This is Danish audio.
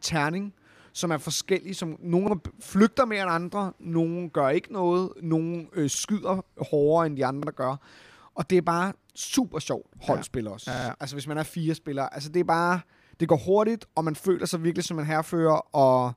terning, som er forskellige, som nogle flygter mere end andre, nogle gør ikke noget, nogle øh, skyder hårdere end de andre gør. Og det er bare super sjovt holdspil ja. også. Ja. Altså hvis man er fire spillere, altså det er bare, det går hurtigt, og man føler sig virkelig som en herfører, og